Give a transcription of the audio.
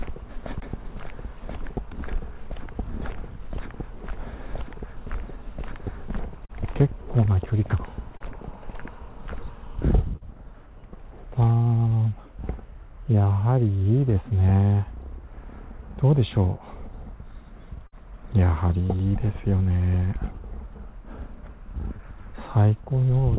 構な距離感パーンやはりいいですねどうでしょうやはりいいですよね最高のロ